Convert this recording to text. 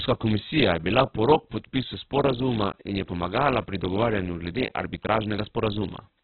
komisija je bila porok podpisu sporazuma in je pomagala pri dogovarjanju glede arbitražnega sporazuma.